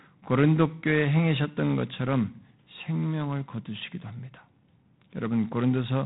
고린도 교에 행하셨던 것처럼 생명을 거두시기도 합니다. 여러분 고린도서